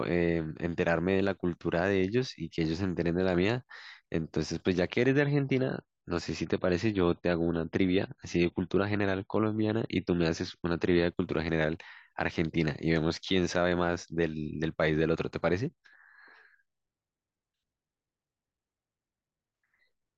eh, enterarme de la cultura de ellos y que ellos se enteren de la mía. Entonces, pues ya que eres de Argentina, no sé si te parece, yo te hago una trivia así de cultura general colombiana y tú me haces una trivia de cultura general argentina y vemos quién sabe más del, del país del otro, ¿te parece?